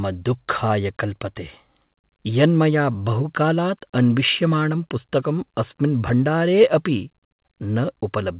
दुःखाय कल्पते यन्मया बहुकालात् अन्विष्यमाणं पुस्तकम् अस्मिन् भण्डारे अपि न